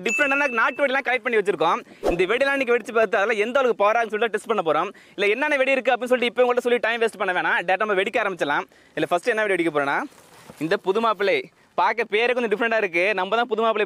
டிஃப்ரெண்டான நாட்டு வெடிலாம் கலெக்ட் பண்ணி வச்சிருக்கோம் இந்த வெடிலாம் இன்றைக்கி வெடிச்சு பார்த்து அதில் எந்த அளவுக்கு பவராக சொல்லிட்டு டெஸ்ட் பண்ண போகிறோம் இல்லை என்னென்ன வெடி இருக்குது அப்படின்னு சொல்லிட்டு இப்போ உங்கள்ட்ட சொல்லி டைம் வேஸ்ட் பண்ண வேணாம் டேட்டா நம்ம வெடிக்க ஆரம்பிச்சலாம் இல்லை ஃபஸ்ட்டு என்ன வெடி வெடிக்க போகிறோன்னா இந்த புதுமாப்பிள்ளை பார்க்க பேரே கொஞ்சம் டிஃப்ரெண்ட்டாக இருக்குது நம்ம தான் புதுமாப்பிள்ளை